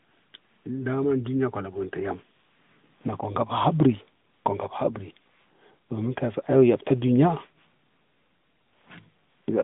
Daman duniyya kola gomta yam na koba habri koba habri domin kaiso yabta duniya